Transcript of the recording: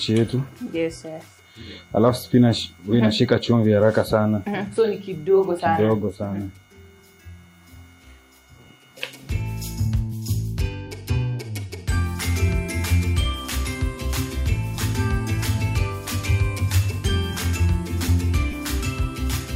yetu. Yes, yes. Alafu spinach huyu inashika chumvi haraka sana so ni kidogo sana, kidogo sana.